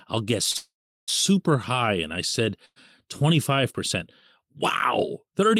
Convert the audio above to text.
I'll guess super high, and I said 25%. Wow,